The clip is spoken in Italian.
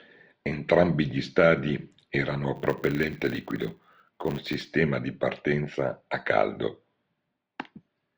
Entrambi gli stadi erano a propellente liquido, con sistema di partenza “a caldo”.